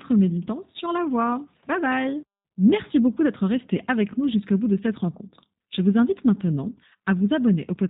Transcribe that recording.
autre méditant sur la voie. Bye bye. Merci beaucoup d'être resté avec nous jusqu'au bout de cette rencontre. Je vous invite maintenant à vous abonner au